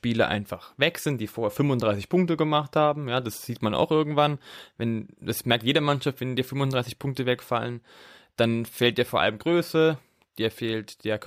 Spieler einfach weg sind, die vorher 35 Punkte gemacht haben, ja, das sieht man auch irgendwann, wenn, das merkt jede Mannschaft, wenn dir 35 Punkte wegfallen, dann fehlt dir vor allem Größe, dir fehlt der